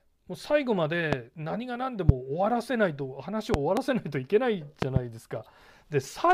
もう最後まで何が何でも終わらせないと話を終わらせないといけないじゃないですか。で最